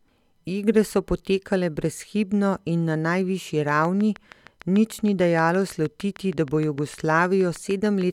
Igre so potekale brezhibno in na najvišji ravni, nič ni dajalo slutiti, da bo Jugoslavijo sedem let